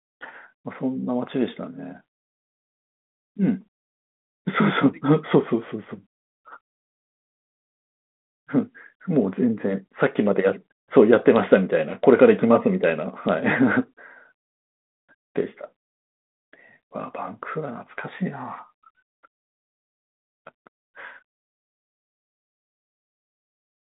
まあ、そんな街でしたね。うん。そうそう、そうそうそうそう。うんもう全然、さっきまでや、そうやってましたみたいな、これから行きますみたいな、はい。でした。うわ、バンクーバー懐かしいな。